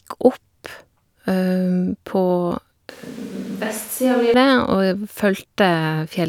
gikk opp på vestsida, blir det, og ev fulgte